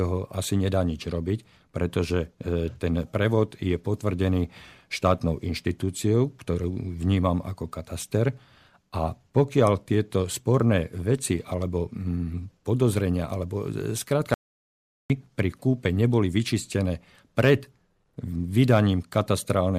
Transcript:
asi nedá nič robiť, pretože e, ten prevod je potvrdený štátnou inštitúciou, ktorú vnímam ako kataster. A pokiaľ tieto sporné veci alebo mm, podozrenia alebo zkrátka pri kúpe neboli vyčistené pred vydaním katastrálneho